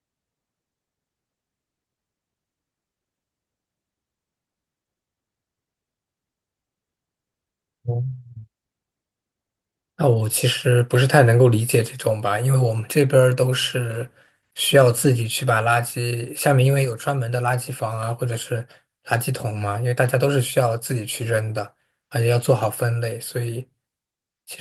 那我其实不是太能够理解这种吧，因为我们这边儿都是需要自己去把垃圾，下面因为有专门的垃圾房啊，或者是垃圾桶嘛，因为大家都是需要自己去扔的，而且要做好分类，所以其